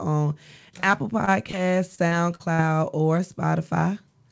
on Apple Podcast, SoundCloud, or Spotify.